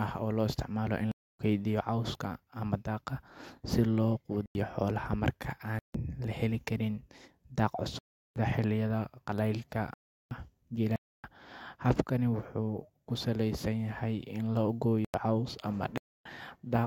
ah oo loo isticmaalo in keydiyo cawska ama daaqa si loo quudiyo xoolaha marka aan la heli karin daaq cusub, sida xilliyada qalaylka ama jiilaalka. Habkani wuxuu ku saleysan yahay in la gooyo caws ama dhir daaq